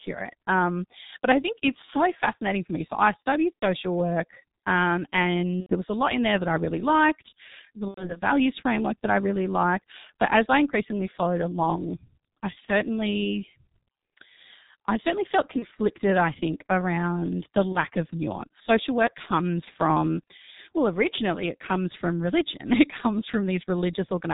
accurate. Um, but I think it's so fascinating for me. So I studied social work. Um, and was a lot in there that I really liked. There's a values framework that I really like. But as I increasingly followed along, I certainly I certainly felt conflicted, I think, around the lack of nuance. Social work comes from, well, originally it comes from religion. It comes from these religious